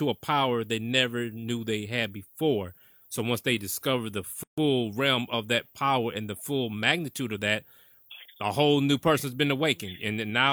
a power they never knew they had before. So once they discover the full realm of that power and the full magnitude of that, a whole new person's been awakened, and then now